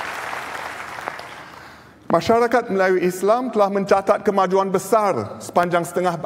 Masyarakat Melayu Islam telah mencatat kemajuan besar sepanjang setengah